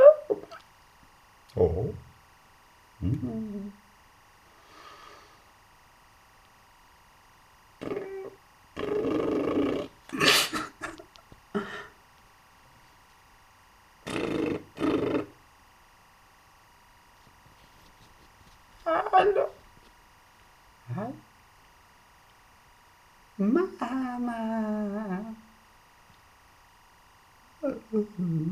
哦。嗯。Mama. Boom.